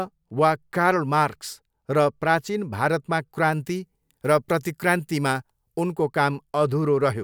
वा Karl Marx र 'प्राचीन भारतमा क्रान्ति र प्रतिक्रान्ति' मा उनको काम अधुरो रह्यो।